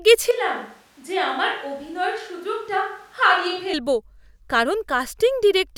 গেছিলাম যে আমার অভিনয়ের সুযোগটা হারিয়ে ফেলব কারণ কাস্টিং ডিরেক্টরের